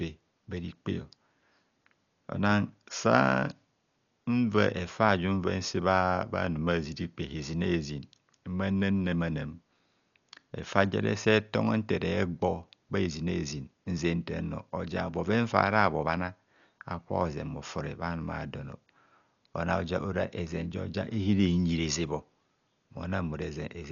bharikpe on sanva efa ajum nva nse bhanumea'zirikpe hezina'hezin mmana namanam efa jere se tama nta eregbor bha hezina hezin nzen tan nor oja bhoven fara habhobhana aka bhozen bhofore bha nume a'don aroja ora ezen ja ihirinyi rezebho. Onan ora ezen